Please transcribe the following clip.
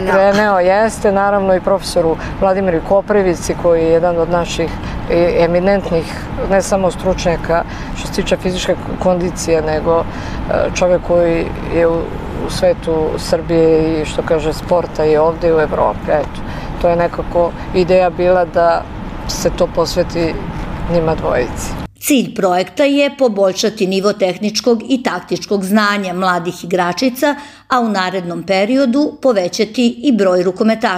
I preneo jeste, naravno i profesoru Vladimiru Koprivici koji je jedan od naših E, eminentnih, ne samo stručnjaka što se tiče fizičke kondicije, nego e, čovjek koji je u, u svetu Srbije i što kaže sporta i ovdje i u Evropi. Eto, to je nekako ideja bila da se to posveti njima dvojici. Cilj projekta je poboljšati nivo tehničkog i taktičkog znanja mladih igračica, a u narednom periodu povećati i broj rukometašica